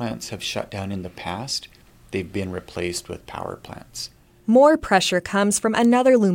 plants have shut down in the past, they've been replaced with power plants. More pressure comes from another looming